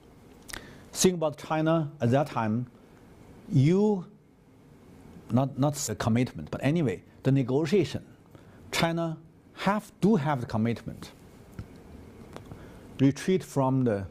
Think about China at that time, you not, not the commitment, but anyway, the negotiation, China have do have the commitment. Retreat from the